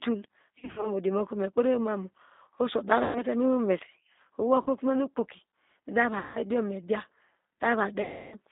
ko mei kperi oweiyo mamu oso oderemate mo ewei mese owei okro kome okpoki medava deidiom mediya medava de